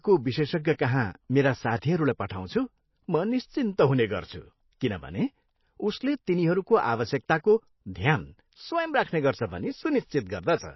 विशेषज्ञकहाँ मेरा साथीहरूलाई पठाउँछु म निश्चिन्त हुने गर्छु, किनभने उसले तिनीहरूको आवश्यकताको ध्यान स्वयं राख्ने गर्छ भनी सुनिश्चित गर्दछ।